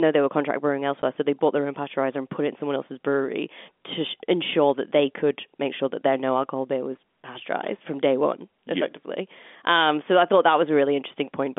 though they were contract brewing elsewhere. So they bought their own pasteurizer and put it in someone else's brewery to sh- ensure that they could make sure that their no alcohol beer was pasteurized from day one, effectively. Yeah. Um, so I thought that was a really interesting point,